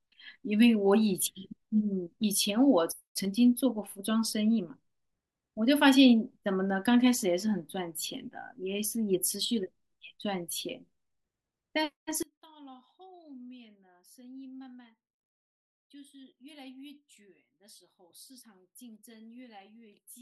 因为我以前，嗯，以前我曾经做过服装生意嘛，我就发现怎么呢？刚开始也是很赚钱的，也是也持续的赚钱。但是到了后面呢，生意慢慢就是越来越卷的时候，市场竞争越来越